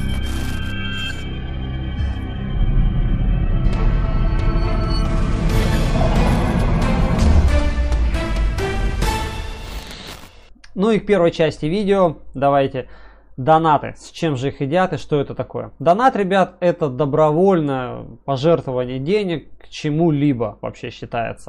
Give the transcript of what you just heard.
Ну и к первой части видео давайте донаты. С чем же их едят и что это такое? Донат, ребят, это добровольное пожертвование денег к чему-либо вообще считается.